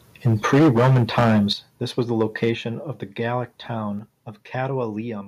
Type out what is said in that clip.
In pre-Roman times, this was the location of the Gallic town of Catualium.